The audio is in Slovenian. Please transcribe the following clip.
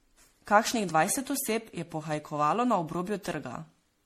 Kakšnih dvajset oseb je pohajkovalo na obrobju trga.